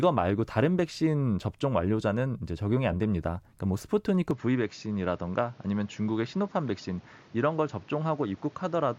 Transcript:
말고 다른 백신 접종 완료자는 이제 적용이 안 됩니다. 그러니까 뭐 스푸트니크 V 백신이라던가 아니면 중국의 시노판 백신 이런 걸 접종하고 입국하더라도